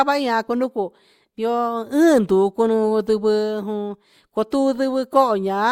ndoakaña kunduko, yo'o un ndukuno kuduvo jun otu ndivii ko'ña